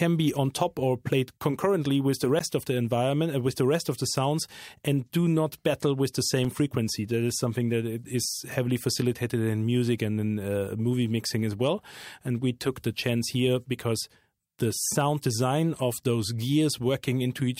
can be on top or played concurrently with the rest of the environment, uh, with the rest of the sounds, and do not battle with the same frequency. That is something that is heavily facilitated in music and in uh, movie mixing as well. And we took the chance here because the sound design of those gears working into each